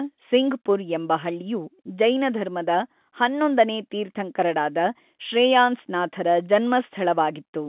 ಸಿಂಘ್ಪುರ್ ಎಂಬ ಹಳ್ಳಿಯು ಜೈನಧರ್ಮದ ಹನ್ನೊಂದನೇ ತೀರ್ಥಂಕರರಾದ ಶ್ರೇಯಾಂಸ್‌ನಾಥರ ಜನ್ಮಸ್ಥಳವಾಗಿತ್ತು.